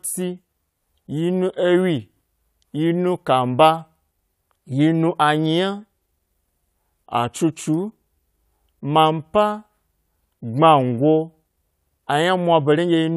etsi yi nu ewyi, yi nu kami ba yi nu anyi yna atsu tsu, manpa gbmango, ayna mwa bare nɗye yi